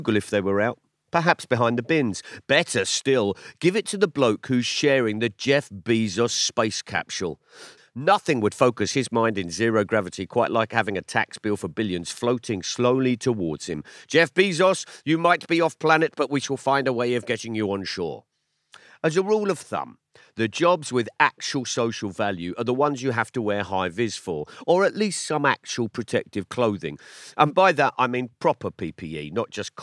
if they were out, perhaps behind the bins. Better still, give it to the bloke who's sharing the Jeff Bezos space capsule. Nothing would focus his mind in zero gravity quite like having a tax bill for billions floating slowly towards him. Jeff Bezos, you might be off planet, but we shall find a way of getting you on shore. As a rule of thumb, the jobs with actual social value are the ones you have to wear high vis for, or at least some actual protective clothing. And by that, I mean proper PPE, not just